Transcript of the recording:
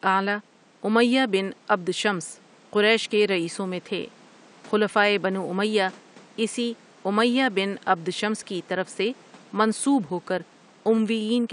اعلیٰ امیہ بن Abd Shams Quraysh کے رئیسوں میں تھے، خلفائے بنو امیہ اسی امیہ بن عبد شمس کی طرف سے منسوب ہوکر امویین کے